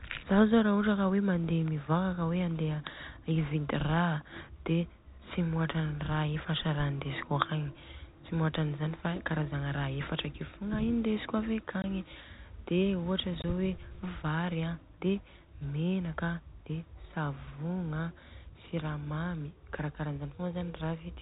zaho zô ra ohatra ka hoe mandeha ivoaka ka ividy ra de tsy mihotran'ny ra efatra ra indesiko akagny. Tsy mihotran'izany fa karazagna ra efatra akeo fogna indesiko avy akagny. de ohatra zô hoe vary an, menaka, savogna an, siramamy. Karakaranzany fogna zany ra vidiko